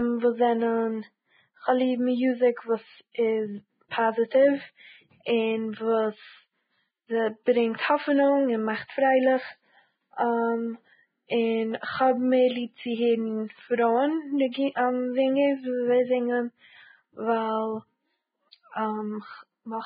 וואס זענען- כ'האב ליב מיוזיק וואס איז פאזיטיוו און וואס ברענגט האפענונג און מאכט פריילעך כ'האב מער ליב צו הערן פרויען נגינ- זינגערס וואס זינגען ווייל, ווייל,